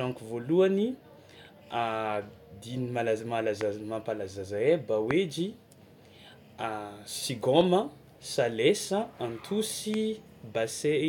volagniko voalohany dihy malaza malaza z- mampalaza zahay bahoejy, sigaoma, salesa, antosy, basey